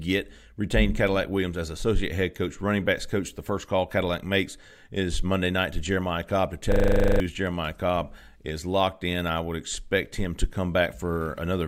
get. Retained Cadillac Williams as associate head coach, running backs coach. The first call Cadillac makes is Monday night to Jeremiah Cobb to tell news. Jeremiah Cobb is locked in. I would expect him to come back for another